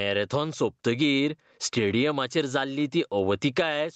marathon सोंपतकीर स्टेडियमाची जाल्ली ती अवतिकाय